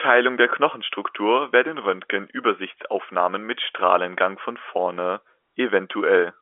Beurteilung der Knochenstruktur werden Röntgen-Übersichtsaufnahmen mit Strahlengang von vorne, evtl.